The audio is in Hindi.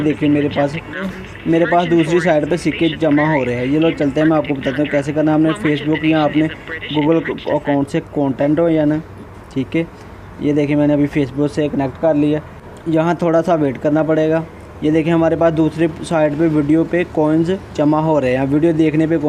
देखिए मेरे पास मेरे पास दूसरी साइड पे सिक्के जमा हो रहे हैं ये लोग चलते हैं मैं आपको बताता हूँ कैसे करना हमने फेसबुक या आपने गूगल अकाउंट से कॉन्टेंट हो या ना ठीक है ये देखिए मैंने अभी फेसबुक से कनेक्ट कर लिया यहाँ थोड़ा सा वेट करना पड़ेगा ये देखें हमारे पास दूसरे साइड पे वीडियो पे कॉइन्स जमा हो रहे हैं वीडियो देखने पे